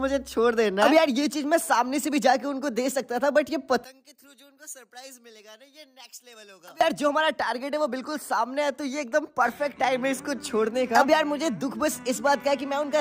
मुझे छोड़ देना अब यार ये चीज मैं सामने से भी जाके उनको दे सकता था बट ये पतंग के थ्रू जो उनको सरप्राइज मिलेगा ना ये नेक्स्ट लेवल होगा अब यार जो हमारा टारगेट है वो बिल्कुल सामने है तो ये एकदम परफेक्ट टाइम है इसको छोड़ने का अब यार मुझे दुख बस इस बात का है की मैं उनका